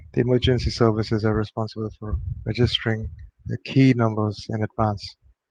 The emergency services are responsible for registering their key numbers in advance.